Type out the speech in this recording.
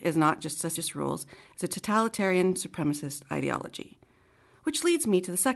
is not just a religious rules, it's a totalitarian supremacist ideology. Which leads me to the second